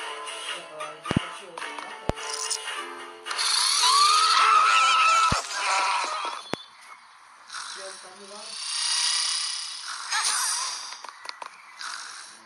videos from you all.